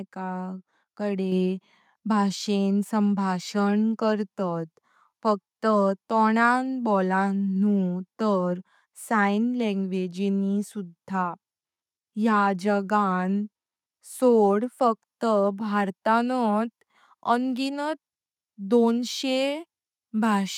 मेकांदे भाषेण संभाषण करतात। फक्त तोणां बोलण न्हू तर साइन लँग्वेजेन सुद्धा। या जागां सोड फक्त भारतानय अंगीनात दोनशे